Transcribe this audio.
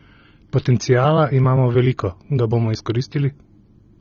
Potenciala imamo veliko, ga bomo izkoristili?